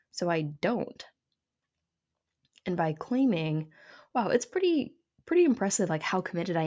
so i don't and by claiming wow it's pretty pretty impressive like how committed I